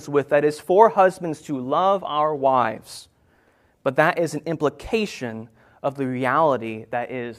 with that is for husbands to love our wives, but that is an implication of the reality that is